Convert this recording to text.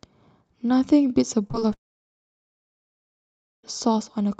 nothing beats A bowl of Sauce on A